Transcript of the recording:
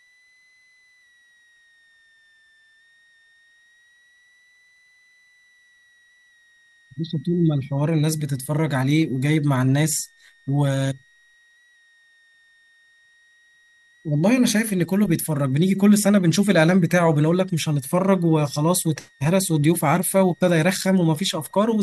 بص طول ما الحوار الناس بتتفرج عليه وجايب مع الناس و... والله انا شايف ان كله بيتفرج بنيجي كل سنه بنشوف الاعلان بتاعه بنقول لك مش هنتفرج وخلاص واتهرس والضيوف عارفه وابتدى يرخم ومفيش افكار وزي